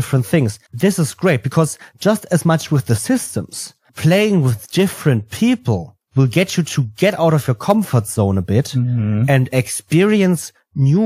different things. This is great because just as much with the systems, playing with different people will get you to get out of your comfort zone a bit mm-hmm. and experience new